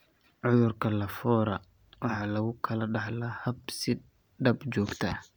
Cudurka Lafora waxa lagu kala dhaxlaa hab is-daba joog ah.